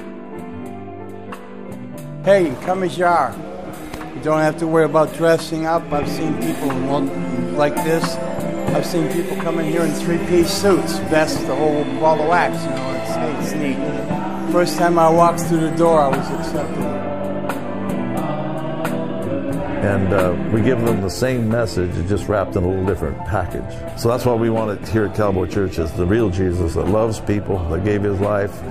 Hey, come as you are. You don't have to worry about dressing up. I've seen people in like this. I've seen people come in here in three-piece suits, vests, the whole ball of wax. You know, it's, it's neat. First time I walked through the door, I was accepted. And uh, we give them the same message, just wrapped in a little different package. So that's what we want it here at Cowboy Church is the real Jesus that loves people, that gave his life